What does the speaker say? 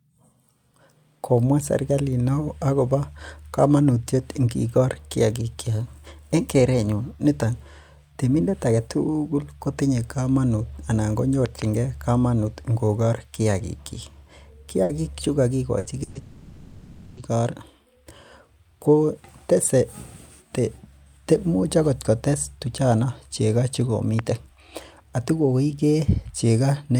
Komwa serkalit neoo akobo komanut ingikor kiagik. En keret nyun temindet agetugul kotinye komanut ingokar kiagik chik. Kiagik chekokikochi kerichek chekakikor imuch akot kotes tuchono chekga chekamiten, atikoigee chego